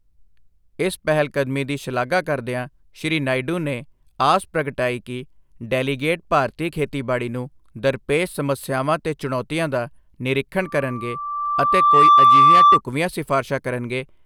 ਇਸ ਪਹਿਲਕਦਮੀ ਦੀ ਸ਼ਲਾਘਾ ਕਰਦਿਆਂ ਸ਼੍ਰੀ ਨਾਇਡੂ ਨੇ ਆਸ ਪ੍ਰਗਟਾਈ ਕਿ ਡੈਲੀਗੇਟ ਭਾਰਤੀ ਖੇਤੀਬਾੜੀ ਨੂੰ ਦਰਪੇਸ਼ ਸਮੱਸਿਆਵਾਂ ਤੇ ਚੁਣੌਤੀਆਂ ਦਾ ਨਿਰੀਖਣ ਕਰਨਗੇ ਅਤੇ ਕੋਈ ਅਜਿਹੀਆਂ ਢੁਕਵੀਂਆਂ ਸਿਫ਼ਾਰਸ਼ਾਂ ਕਰਨਗੇ